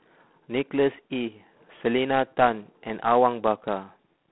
Nicholas Ee Selena Tan and Awang Bakar